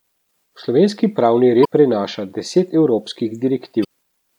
V slovenski pravni prenaša deset evropskih direktiv.